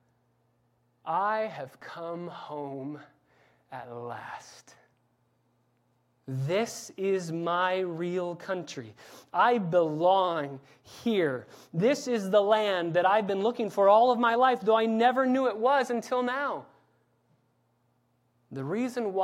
I have come home at last. This is my real country. I belong here. This is the land that I've been looking for all of my life, though I never knew it was until now. The reason